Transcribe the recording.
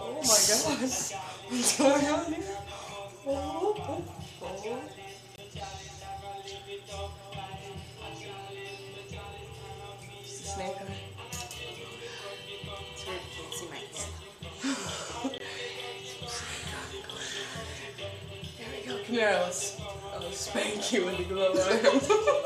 my gosh. What's going on here? Oh, oh, oh. Snake. Come I'll, I'll spank you with the glove